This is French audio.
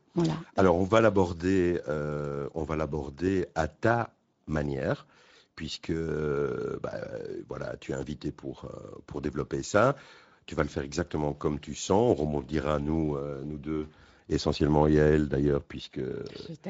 Voilà. Alors, on va l'aborder, on va l'aborder à ta manière puisque bah, voilà, tu es invité pour, pour développer ça. Tu vas le faire exactement comme tu sens. On remontera nous, nous deux, essentiellement elle, d'ailleurs, puisque